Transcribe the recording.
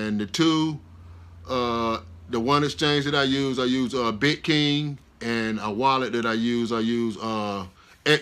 the two, uh, the one exchange that I use, I use uh, BitKing, and a wallet that I use, I use uh,